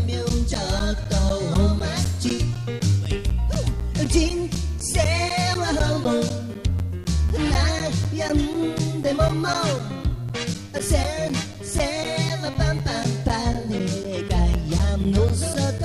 biu Cho tô hô mát chi Chính sẽ là hô mù Là yam đầy mô mô Sen, sen